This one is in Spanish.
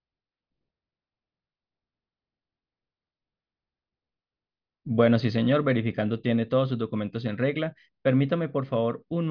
Bueno, sí, señor, verificando tiene todos sus documentos en regla. Permítame, por favor, un